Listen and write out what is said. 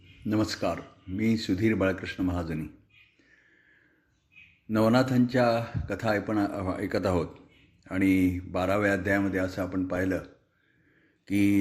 नमस्कार मी सुधीर बाळकृष्ण महाजनी नवनाथांच्या कथा आपण ऐकत आहोत आणि बाराव्या अध्यायामध्ये असं आपण पाहिलं की